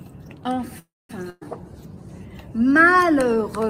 enfin,